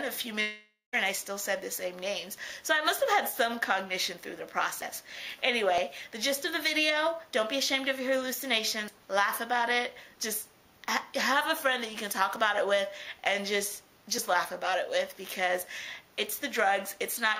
a few minutes and i still said the same names so i must have had some cognition through the process anyway the gist of the video don't be ashamed of your hallucinations laugh about it just have a friend that you can talk about it with and just just laugh about it with because it's the drugs, it's not